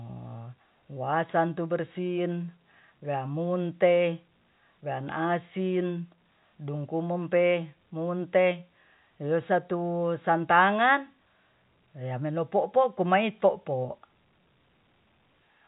wasan tu bersin weamunte nan asin dungkumompe munte yesatu santangan ya menopo'po kumait po-po